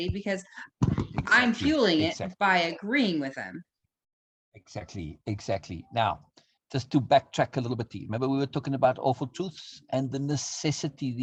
because exactly. I'm fueling it exactly. by agreeing with them. Exactly. Exactly. Now. Just to backtrack a little bit, remember we were talking about awful truths and the necessity,